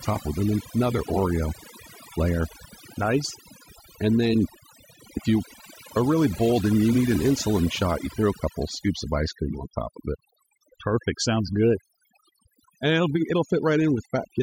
top with an, another Oreo layer. Nice. And then, if you are really bold and you need an insulin shot, you throw a couple scoops of ice cream on top of it. Perfect. Sounds good. And it'll be it'll fit right in with Fat Kid